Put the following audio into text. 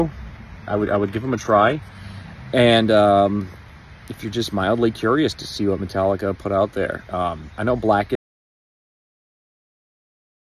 I would I would give them a try. And um, if you're just mildly curious to see what Metallica put out there. Um, I know Blackened meaning